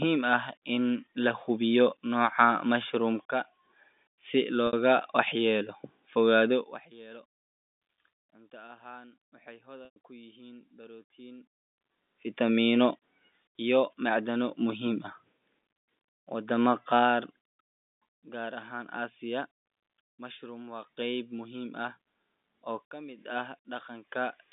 muhim ah ini lahubiyo noca mashrumka sii loga waxyelo cuntaa ahan waxay hodhan kuyihin protin, vitamino iyo macdano muhim ah wadama qar gar ahan Asia mushroom waa qeb muhim ah oo kamid ah daqanka,